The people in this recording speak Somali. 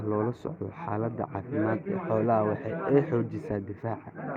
loola socdo xaalada caafimaad ee xooluhu waxa ay xoojisaa difaaca.